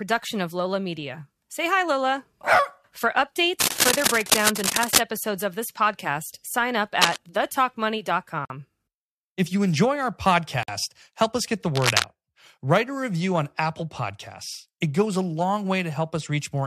production of Lola Media. Say hi, Lola. For updates, further breakdowns, and past episodes of this podcast, sign up at thetalkmoney.com. If you enjoy our podcast, help us get the word out. Write a review on Apple Podcasts. It goes a long way to help us reach more